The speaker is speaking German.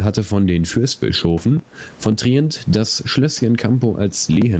hatte von den Fürstbischöfen von Trient das Schlösschen Campo als Lehen